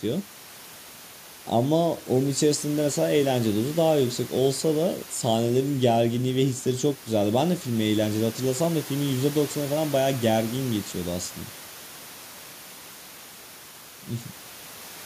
Ama onun içerisinde mesela eğlence dozu daha yüksek olsa da sahnelerin gerginliği ve hisleri çok güzeldi. Ben de filmi eğlenceli hatırlasam da filmin %90'ı falan bayağı gergin geçiyordu aslında.